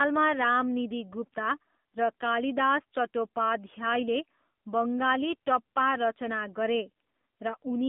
रामनिधि गुप्ता र कालिदास चट्टोपाध्यायले बङ्गाली टप्पा रचना गरे र